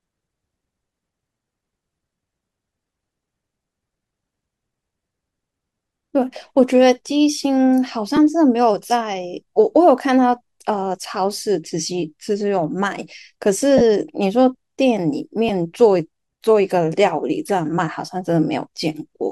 对，我觉得低心好像真的没有在，我我有看到呃超市只是只是有卖，可是你说店里面做做一个料理这样卖，好像真的没有见过